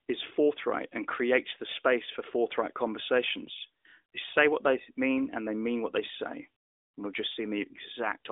is forthright and creates the space for forthright conversations. They say what they mean and they mean what they say. And we've just seen the exact